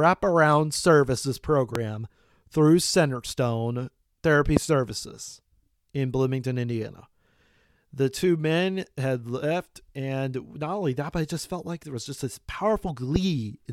wraparound services program through Centerstone Therapy Services in Bloomington, Indiana. The two men had left, and not only that, but I just felt like there was just this powerful glee in